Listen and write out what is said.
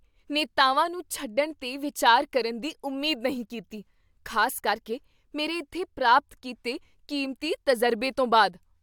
ਨੇਤਾਵਾਂ ਨੂੰ ਛੱਡਣ 'ਤੇ ਵਿਚਾਰ ਕਰਨ ਦੀ ਉਮੀਦ ਨਹੀਂ ਕੀਤੀ, ਖ਼ਾਸ ਕਰਕੇ ਮੇਰੇ ਇੱਥੇ ਪ੍ਰਾਪਤ ਕੀਤੇ ਕੀਮਤੀ ਤਜ਼ਰਬੇ ਤੋਂ ਬਾਅਦ।